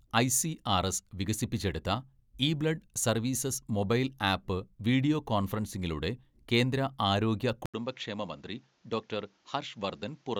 ICRS വികസിപ്പിച്ചെടുത്ത e blood services mobile app video കോൺഫറൻസിംഗിലൂടെ കേന്ദ്ര ആരോഗ്യ കുടുംബക്ഷേമ മന്ത്രി ഡോക്ടർ ഹർഷ് വർധൻ